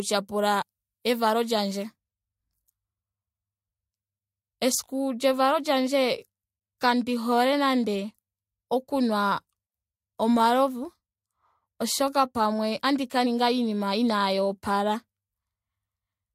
tyalula evalo lyandje. Esiku lyevalo lyandje kandi hola nande oku nwa omalovu oshoka pamwe otandi ka ninga iinima inaayi opala.